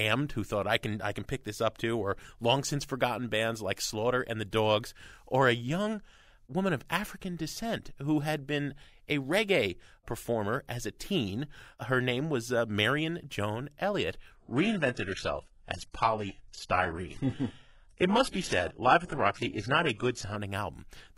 Damned, who thought I can I can pick this up too, or long since forgotten bands like Slaughter and the Dogs, or a young woman of African descent who had been a reggae performer as a teen. Her name was uh, Marion Joan Elliott. Reinvented herself as Poly Styrene. It must be said, Live at the Roxy is not a good sounding album.